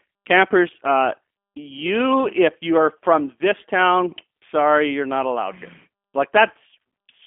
campers, uh you if you are from this town, sorry, you're not allowed here." like that